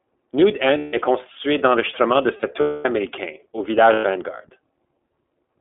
Nude Ants est constitué d'enregistrements de cette tournée américain, au Village Vanguard.